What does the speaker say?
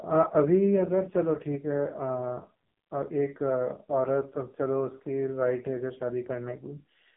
आ, अभी अगर चलो ठीक है आ, आ, एक आ, औरत अब चलो उसकी राइट एज है शादी करने की